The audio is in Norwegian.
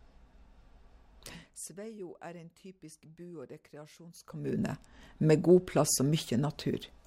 Sveio er ein typisk bu- og rekreasjonskommune med god plass og mykje natur.